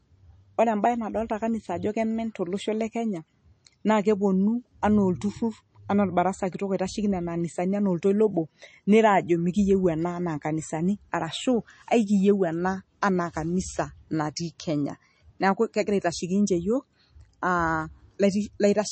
Ore ebae nadolita kanisa ajo kemen to losho le kenya naa keponu anaa olturur anaa orbarasa kitok oitasheki nena anisani anaa oltoilo obo, neiro ajo mikiiyieu ena anaa kanisani arashu ekiiyieu ena anaa kanisani naati kenya. Neaku kegira autaa yiook aah laitashekino